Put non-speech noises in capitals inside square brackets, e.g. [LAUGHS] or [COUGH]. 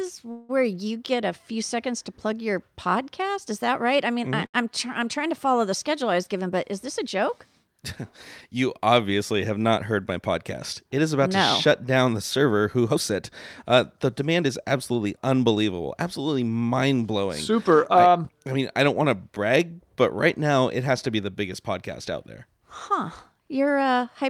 is where you get a few seconds to plug your podcast. Is that right? I mean, mm-hmm. I, am tr- I'm trying to follow the schedule I was given, but is this a joke? [LAUGHS] you obviously have not heard my podcast. It is about no. to shut down the server who hosts it. Uh, the demand is absolutely unbelievable, absolutely mind blowing. Super. Um, I, I mean, I don't want to brag, but right now it has to be the biggest podcast out there. Huh. Your uh,